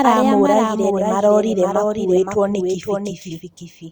Arĩa maramũragire nĩmarorire makũĩtwo nĩ kibikibi